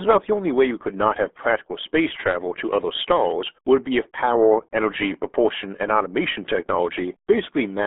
about the only way we could not have practical space travel to other stars would be if power, energy, propulsion, and automation technology basically maxed